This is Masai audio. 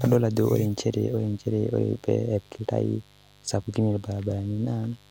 kadol Ajo ore njere peyie epikakini iyiok ilntai sapukin irbaribarani naa